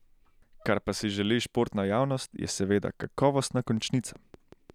Kar pa si želi športna javnost, je seveda kakovostna končnica.